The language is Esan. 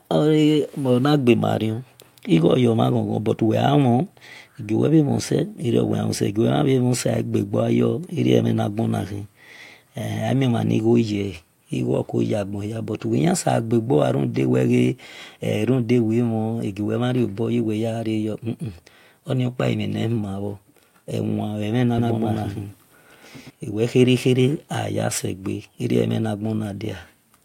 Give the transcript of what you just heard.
ewel khere khae o ya se gbe erio emhen nagbo na dia.